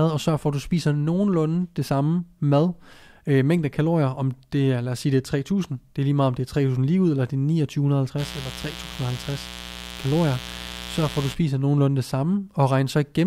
mad, og sørg for, at du spiser nogenlunde det samme mad. Øh, mængde af kalorier, om det er, lad os sige, det er 3.000. Det er lige meget, om det er 3.000 lige ud, eller det er 2.950 eller 3.050 kalorier. Sørg for, at du spiser nogenlunde det samme, og regn så i